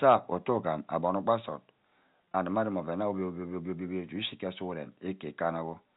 ayo utu ugam abonor gba nsort anim-anim your obio obio-bia dudu ishi ke sughuren nge kana-wor